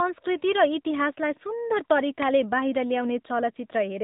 संस्कृति र इतिहासलाई सुन्दर तरिकाले बाहिर ल्याउने चलचित्र